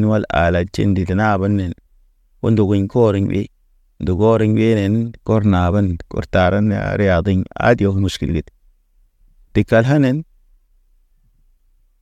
wal ala tʃe. Tʃe ndigi na banen o ndogo ɔɲ kɔrɔɲ ɓe. Ndogo ɔriŋ ɓenen kɔr naɓen, kɔr tareŋ riyaden. Diŋ adiyo muʃkil get. De kal hanen